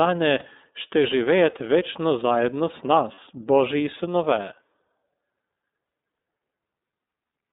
настане, ще живеят вечно заедно с нас, Божії синове.